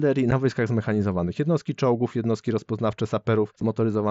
na wojskach zmechanizowanych, jednostki czołgów, jednostki rozpoznawcze, saperów, zmotoryzowane,